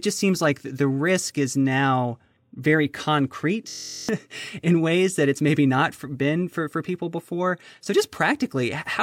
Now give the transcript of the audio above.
just seems like the risk is now very concrete in ways that it's maybe not for, been for, for people before. So, just practically, how